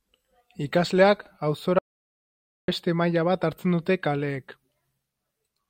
Ikasleak auzora beste maila bat hartzen dute kaleek.